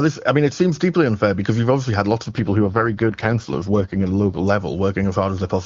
this, I mean, it seems deeply unfair because you've obviously had lots of people who are very good councillors working at a local level, working as hard as they possibly